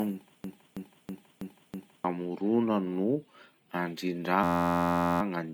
gn'ataon'ny hamorona no handrindra